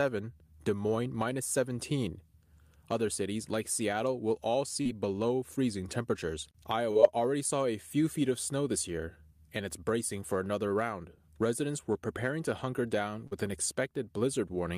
7, Des Moines minus 17. Other cities, like Seattle, will all see below freezing temperatures. Iowa already saw a few feet of snow this year, and it's bracing for another round. Residents were preparing to hunker down with an expected blizzard warning